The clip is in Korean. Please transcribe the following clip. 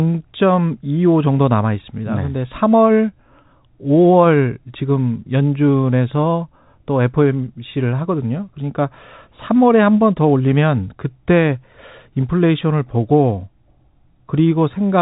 0.25 정도 남아 있습니다. 네. 근데 3월, 5월 지금 연준에서 또 FOMC를 하거든요. 그러니까 3월에 한 번 더 올리면 그때 인플레이션을 보고 그리고 생각을